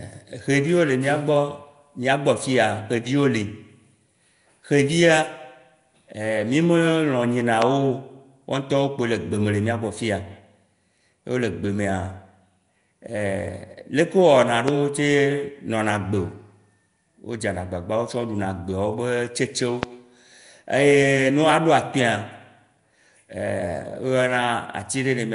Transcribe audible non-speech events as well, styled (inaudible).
Xeviwo le miagbɔ, miagbɔ fiya xeviwo le, xeviwoa (hesitation) mimelɔ̃ ynina wo, woawo ŋtɔwo kpoe le gbeme le miagbɔ fiya. No le gbemea, (hesitation) leke wo wɔna ɖo tse nɔna gbeo? Wo dzana gbagba gbagba wotsɔ ɖuna gbeawo be tsetsewo eye no woaɖo atɔ̃ea (hesitation) woyɔna ati ɖe le